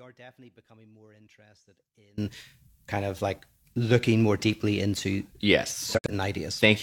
in kind of like looking more deeply into yes certain ideas. Thank